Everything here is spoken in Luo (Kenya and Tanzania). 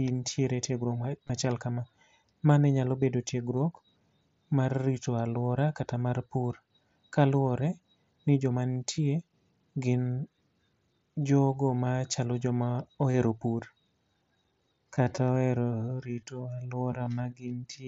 gintiere tiegruok machal kama. Mane nyalo bedo tiegruok mar rito alwora, kata mar pur. Kaluwore ni joma nitie gin jogo machalo joma ohero pur kata ohero rito alwora ma gintiere.